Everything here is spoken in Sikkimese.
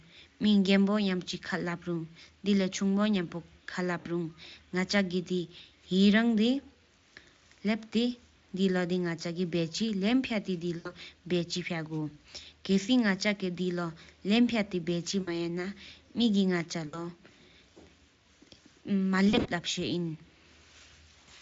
ཁེལ་སི་ང་ཆ་གི་དེ་ལོ་ལེམ་ཕྱ་ཏི་བེཆི་མ་ཡ་ན་མེ་གི་ང་ཆ་ལོ་མ་ལེབ་ལབ་ཤེ་ཨིན་ན།